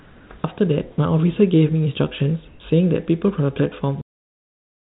after that my officer gave me instructions saying that people from the platform